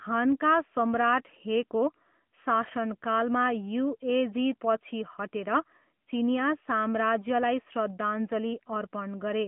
हानका सम्राट हेको शासनकालमा युएझी पछि हटेर चिनियाँ साम्राज्यलाई श्रद्धाञ्जली अर्पण गरे।